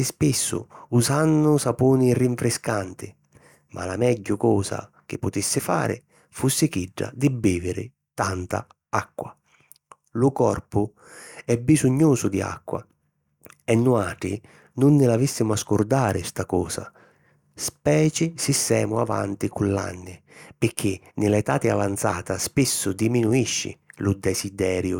spissu, usannu sapuni rinfriscanti, ma la megghiu cosa chi putissi fari fussi chidda di bìviri tanta acqua. Lu corpu è bisugnusu di acqua e nuàutri nun nni l'avìssimu a scurdari sta cosa, speci si semu avanti cu l'anni picchì nni l'etati avanzata spissu diminuisci lu desideriu